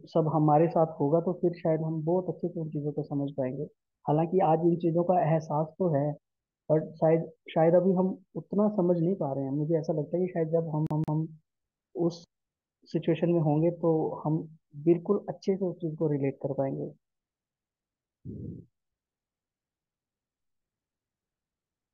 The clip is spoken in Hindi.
सब हमारे साथ होगा तो फिर शायद हम बहुत अच्छे से उन चीज़ों को समझ पाएंगे हालांकि आज इन चीज़ों का एहसास तो है बट शायद शायद अभी हम उतना समझ नहीं पा रहे हैं मुझे ऐसा लगता है कि शायद जब हम उस सिचुएशन में होंगे तो हम बिल्कुल अच्छे से उस चीज़ को रिलेट कर पाएंगे